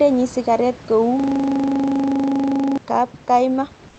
sigaret kou kapkaima